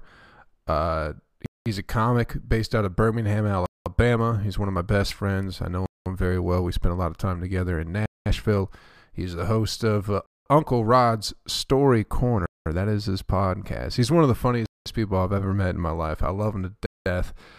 Uh, He's a comic based out of Birmingham, Alabama. He's one of my best friends. I know him very well. We spent a lot of time together in Nashville. He's the host of uh, Uncle Rod's Story Corner. That is his podcast. He's one of the funniest people I've ever met in my life. I love him to death.